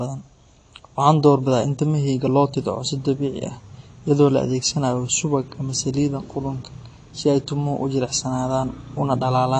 badan. Waxaan doorbidaa in timahayga loo tidco si dabiici ah, iyadoo la adeegsanayo subag ama saliidda qudhunka si ay timuhu u jilicsanaadaan una dhalaalaan.